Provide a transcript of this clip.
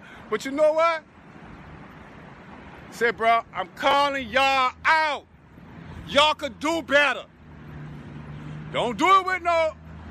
but you know what? Said, bro, I'm calling y'all out. Y'all could do better. Don't do it with no,